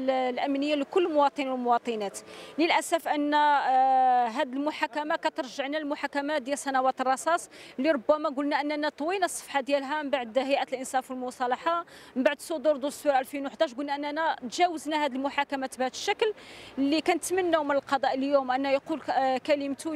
الامنيه لكل مواطن والمواطنات للاسف ان هذه آه، المحاكمه كترجعنا للمحاكمه ديال سنوات الرصاص اللي ربما قلنا اننا طوينا الصفحه ديالها من بعد هيئه الانصاف والمصالحه من بعد صدور دستور 2011 قلنا اننا تجاوزنا هذه المحاكمات بهذا الشكل اللي كنتمناو من القضاء اليوم انه يقول آه، كلمته